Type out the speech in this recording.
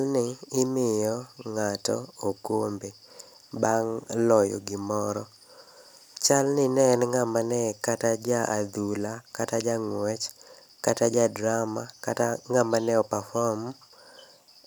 imiyo ng'ato okombe bang' loyo gimoro. Chalni ne en ng'ama ne kata ja adhula, kata ja ng'wech, kata ja drama, kata ng'ama ne o perform